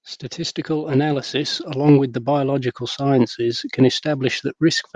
Statistical analysis along with the biological sciences can establish that risk